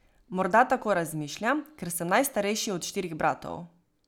Morda tako razmišljam, ker sem najstarejši od štirih bratov.